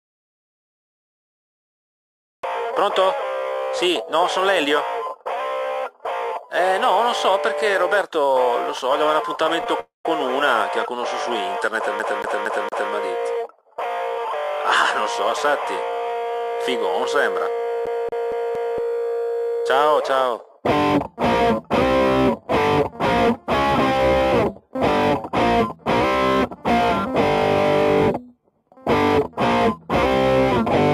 Pronto? Sì, no, sono Lelio. Eh no, non so perché Roberto, lo so, aveva un appuntamento con una che ha conosciuto su internet e mi ha detto. Ah, non so, Satti. Figo, non sembra. Ciao, ciao.